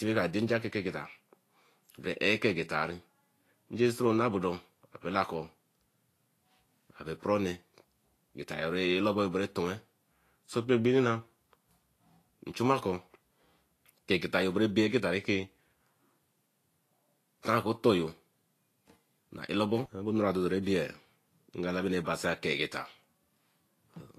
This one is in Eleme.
tin dein nja kegeta bey eye kegeta e soro nah bodo aowe bay oporone sosomgbibina inchumako kegetayo bay e geta ray ke otoryo ah alobo dorobae ea labi anu ke basa ageta